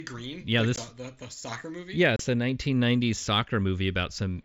Green. Yeah, like this the, the, the, soccer movie. Yeah, it's the 1990s soccer movie about some